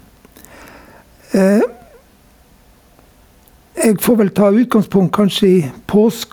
Jeg får vel ta utgangspunkt, kanskje, i påska.